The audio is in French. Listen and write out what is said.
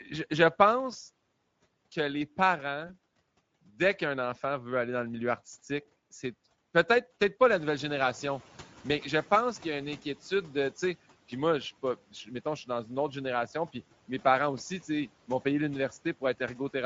je, pense que les parents dès qu'un enfant veut aller dans le milieu artistique, c'est peut-être peut-être pas la nouvelle génération, mais je pense qu'il y a une inquiétude de, tu sais, puis moi, je pas, mettons, je suis dans une autre génération, puis mes parents aussi, tu sais, m'ont payé l'université pour être